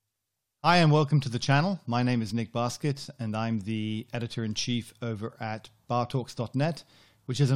Hi, and welcome to the channel. My name is Nick Basket, and I'm the editor in chief over at bartalks.net, which is an